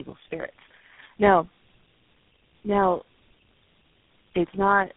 evil spirits. Now, now it's not